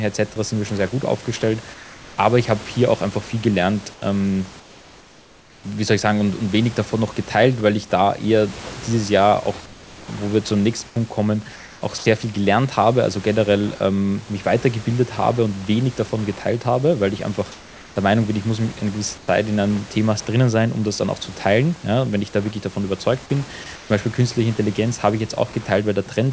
her etc., sind wir schon sehr gut aufgestellt. Aber ich habe hier auch einfach viel gelernt, ähm, wie soll ich sagen, und, und wenig davon noch geteilt, weil ich da eher dieses Jahr auch wo wir zum nächsten Punkt kommen, auch sehr viel gelernt habe, also generell ähm, mich weitergebildet habe und wenig davon geteilt habe, weil ich einfach der Meinung bin, ich muss eine gewisse Zeit in einem Thema drinnen sein, um das dann auch zu teilen. Ja? Und wenn ich da wirklich davon überzeugt bin, zum Beispiel künstliche Intelligenz habe ich jetzt auch geteilt, weil der Trend